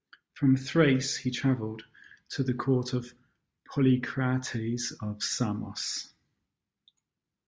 From Thrace he travelled to the court of Polycrates of Samos.